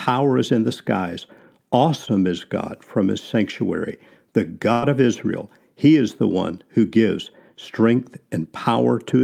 power is in the skies. Awesome is God from his sanctuary, the God of Israel. He is the one who gives strength and power to